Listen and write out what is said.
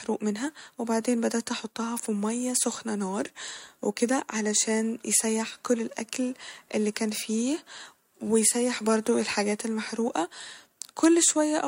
منها وبعدين بدأت أحطها ف المية سخنة نار وكده علشان يسيح كل الأكل اللي كان فيه ويسيح برضه الحاجات المحروقة ، كل شوية